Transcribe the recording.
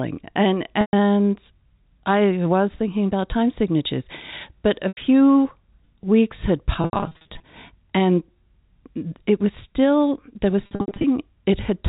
and and I was thinking about time signatures, but a few weeks had passed, and it was still there was something. It had